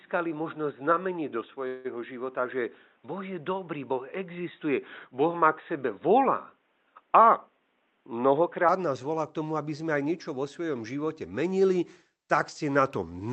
získali možno znamenie do svojho života, že Boh je dobrý, Boh existuje, Boh ma k sebe volá a mnohokrát nás volá k tomu, aby sme aj niečo vo svojom živote menili, tak ste na tom